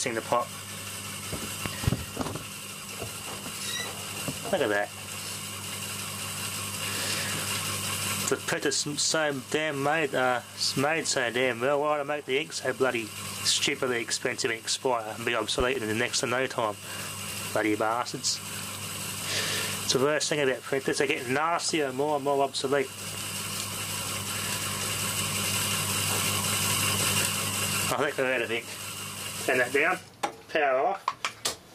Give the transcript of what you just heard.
to pop. Look at that. The printers so damn made, uh, made so damn well, why do make the ink so bloody stupidly expensive and expire and be obsolete in the next to no time? Bloody bastards. It's the worst thing about printers, they get nastier and more and more obsolete. I think we are out of ink. Turn that down, power off.